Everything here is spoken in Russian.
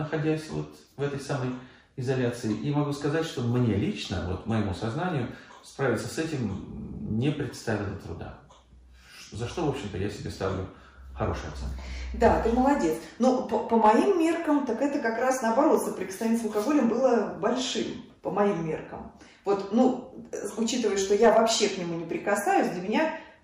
находясь вот в этой самой изоляции. И могу сказать, что мне лично, вот моему сознанию, справиться с этим не представило труда. За что, в общем-то, я себе ставлю хорошая оценку. Да, ты молодец. Но ну, по, по моим меркам, так это как раз наоборот, соприкосновение с алкоголем было большим по моим меркам. Вот, ну, э, учитывая, что я вообще к нему не прикасаюсь, для меня